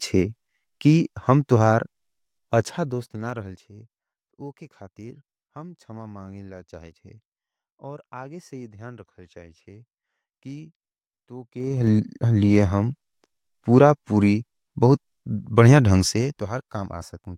छे कि हम तुहार अच्छा दोस्त ना रहल छे, वो के खातिर हम छमा मांगेला चाहें जे, और आगे से यह ध्यान रखल चाहें जे कि तोके लिए हम पूरा पूरी बहुत बनिया ढंग से तुहार काम आ सकूं